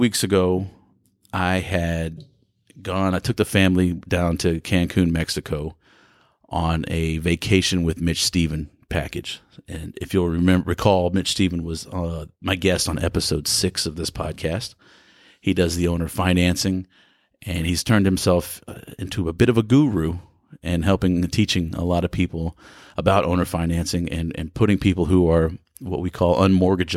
weeks ago, I had gone, I took the family down to Cancun, Mexico on a vacation with Mitch Stephen package. And if you'll remember, recall, Mitch Stephen was uh, my guest on episode six of this podcast. He does the owner financing, and he's turned himself uh, into a bit of a guru and helping and teaching a lot of people about owner financing and, and putting people who are what we call unmortgageable